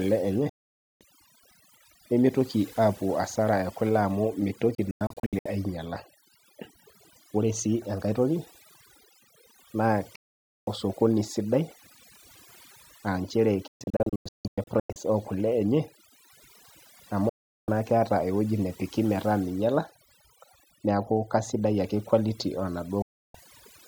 kule enye nemitoki apuo asara ekule amu meitoki naa kule ainyiala ore sii enkae toki naa ketum osokoni sidai anchere kesidanu sinche price okule enye amu naa keeta ewueji nepiki metaa meinyiala neaku kasidai ake quality onaduo